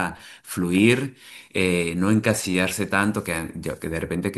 fluir, eh, no encasillarse tanto que, yo- que de repente